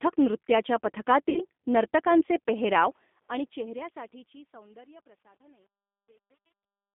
नृत्याच्या पथकातील नर्तकांचे पेहराव आणि चेहऱ्यासाठीची सौंदर्यप्रसाधने वेगवेगळी असतात.